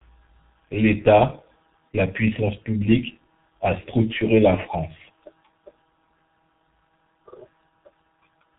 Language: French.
L’État – la puissance publique – a structuré la France.